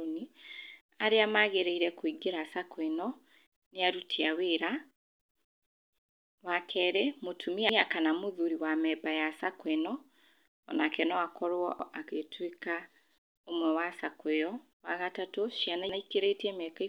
rũni. Arĩa magĩrĩire kũingĩra sacco ĩno nĩ aruti a wĩra, wa kerĩ mũtumia kana mũthuuri wa memba wa sacco ĩno onake no akorwo agĩtuĩka ũmwe wa sacco ĩyo. Wa gatatũ ciana ikĩrĩtie mĩaka